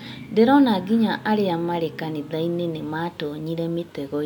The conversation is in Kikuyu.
Ndĩrona nginya arĩa marĩ kanitha-inĩ nĩmatonyire mũtegoinĩ